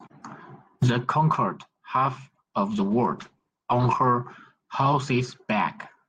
The conquered half of the world on her horse's back.